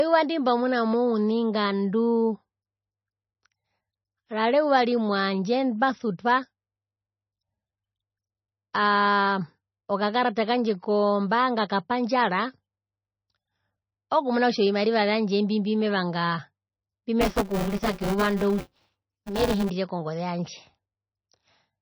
eyuva ndimbamunamo oungingandu yari euva rimwe handje mbasutwa aaa okakarata kandje kombanga kapandjara okumuna kutja ovimariva vyandje mbi mbimevanga mbimeso kungurisa keuva ndo uriri merihindire kongoze yandje